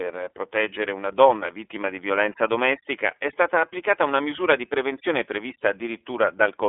per proteggere una donna vittima di violenza domestica è stata applicata una misura di prevenzione prevista addirittura dal